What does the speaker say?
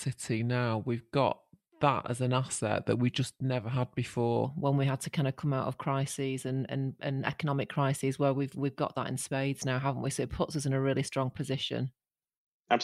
city now, we've got that as an asset that we just never had before when we had to kind of come out of crises and and, and economic crises where we've we've got that in spades now haven't we so it puts us in a really strong position